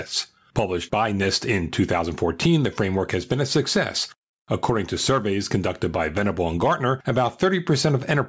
Published by NIST in 2014, the framework has been a success. According to surveys conducted by Venable and Gartner, about 30% of